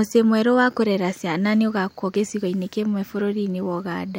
Mũciĩ mwerũ wa kũrera ciana nĩ ũgwakwo gĩcigo-inĩ kĩmwe bũrũri-inĩ wa Uganda